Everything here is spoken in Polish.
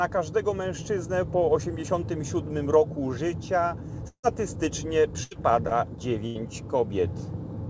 na każdego mężczyznę po 87 roku życia statystycznie przypada 9 kobiet.